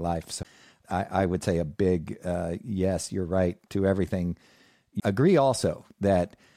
life. So I, I, would say a big uh, yes, you're right to everything agree also that